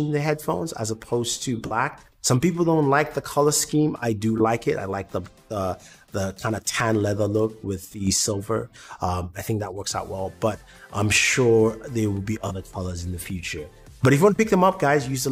the headphones as opposed to black. Some people don't like the color scheme. I do like it. I like the uh, the kind of tan leather look with the silver. Um, I think that works out well, but I'm sure there will be other colors in the future. But if you want to pick them up, guys, use the